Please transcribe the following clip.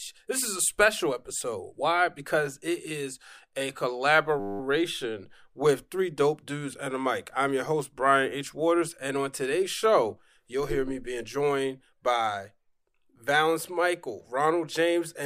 This is a special episode. Why? Because it is a collaboration with Three Dope Dudes and a Mic. I'm your host, Brian H. Waters, and on today's show, you'll hear me being joined by Valance Michael, Ronald James, and